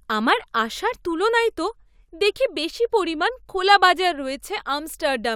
আমার আশার তুলনায় তো দেখি বেশি পরিমাণ খোলা বাজার রয়েছে আমস্টারডামে।